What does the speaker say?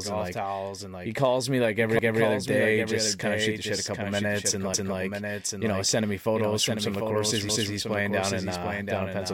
golf towels, and like he calls me like every other day, just kind of shoot the shit a couple minutes, and like you know sending me photos from some of the courses he's playing down in uh, down in